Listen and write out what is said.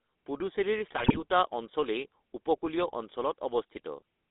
পুডুচেৰীৰ চাৰিওটা অঞ্চলেই উপকূলীয় অঞ্চলত অৱস্থিত।